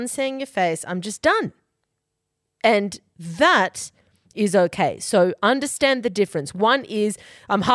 seeing your face. I'm just done. And that is okay. So understand the difference. One is I'm